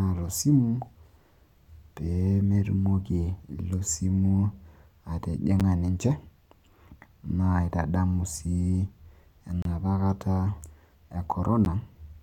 naata osimu, pee metumoki. osimu atijing'a ninche, naitadamu enapa kata e corona